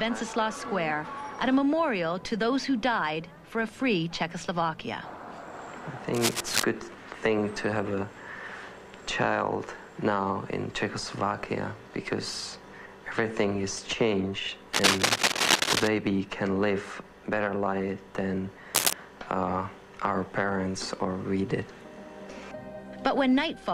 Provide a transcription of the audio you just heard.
Wenceslas Square at a memorial to those who died for a free Czechoslovakia. I think it's a good thing to have a child now in Czechoslovakia because everything is changed and the baby can live better life than uh, our parents or we did. But when night